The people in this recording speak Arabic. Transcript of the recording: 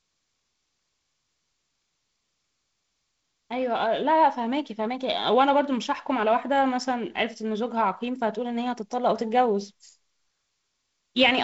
ايوه آه، لا لا فهماكي فهماكي وانا برضو مش هحكم على واحده مثلا عرفت ان زوجها عقيم فهتقول ان هي هتطلق او تتجوز يعني